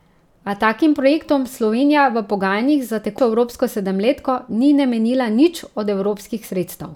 A takim projektom Slovenija v pogajanjih za tekočo evropsko sedemletko ni namenila nič od evropskih sredstev.